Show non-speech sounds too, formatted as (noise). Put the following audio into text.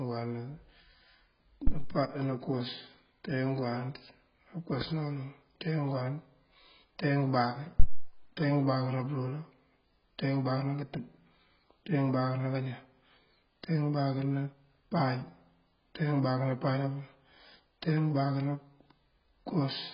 ngёwáanţ ná páaj, ngёntáajá ngёwáanţ ná páaj ná pёloŋ, ngёntáajá ngёwáanţ ná (hesitation) kёwas, ngёntáaajá ngёwáanţ ná kёwas ná pёloŋ, ngёntáaajá ngёbáakёr, ngёntáajá ngёbáakёr ná pёloolan, ngёntáajá ngёbáakёr ná kёtёb, ngёntáajá ngёbáakёr kañan, ngёntáajá ngёbáakёr ná páaj, ngёntáajá ngёbáakёr ná páaj ná pёloŋ, ngёntáajá ngёbáakёr ná kёwas,